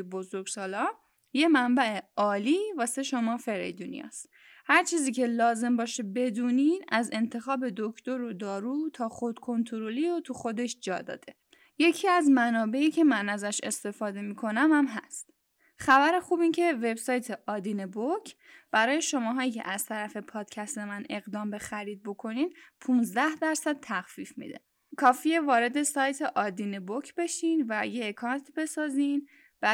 بزرگسالا یه منبع عالی واسه شما است. هر چیزی که لازم باشه بدونین از انتخاب دکتر و دارو تا خود کنترلی و تو خودش جا داده یکی از منابعی که من ازش استفاده میکنم هم هست خبر خوب این که وبسایت آدین بوک برای شماهایی که از طرف پادکست من اقدام به خرید بکنین 15 درصد تخفیف میده. کافیه وارد سایت آدین بوک بشین و یه اکانت بسازین بعد